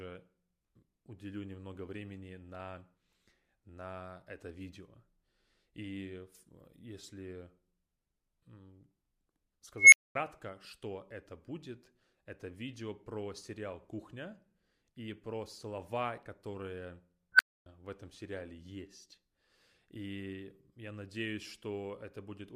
уделю немного времени на, на это видео. И если сказать кратко, что это будет, это видео про сериал «Кухня» и про слова, которые э, в этом сериале есть. И я надеюсь, что это будет